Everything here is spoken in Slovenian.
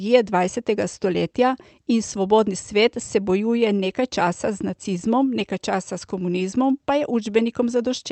dvajsetega stoletja in svobodni svet se bojuje nekaj časa z nacizmom, nekaj časa s komunizmom, pa je učbenikom zadoščeno.